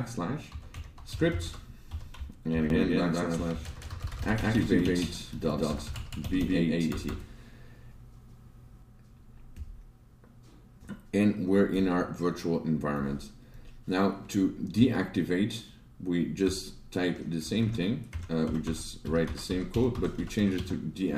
backslash scripts, and again backslash activate dot bat. and we're in our virtual environment. Now to deactivate, we just type the same thing. Uh, we just write the same code, but we change it to